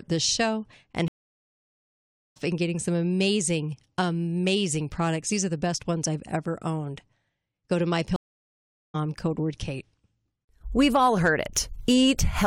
this show, and in getting some amazing, amazing products. These are the best ones I've ever owned. Go to mypillow.com, code word Kate. We've all heard it eat